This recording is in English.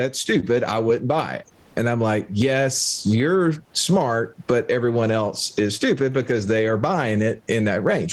that's stupid. I wouldn't buy it. And I'm like, Yes, you're smart, but everyone else is stupid because they are buying it in that range,